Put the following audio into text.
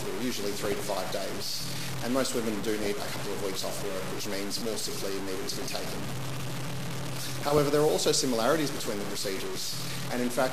usually three to five days. And most women do need a couple of weeks off work, which means more sick leave needed to be taken. However, there are also similarities between the procedures. And in fact,